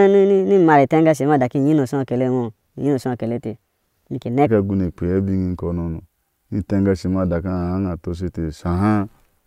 nani ninimai e itɛngashe nia daki inyini o shui a akele inmo i nyi nio shui aa kelete ni ke nɛke a guni a kpea a biŋ n kononɔ nie iteŋgshi a ma daki a aaŋa a toishe te shaha